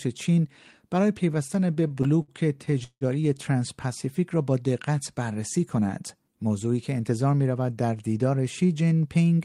چین برای پیوستن به بلوک تجاری ترانس پاسیفیک را با دقت بررسی کند. موضوعی که انتظار می رود در دیدار شی جین پینگ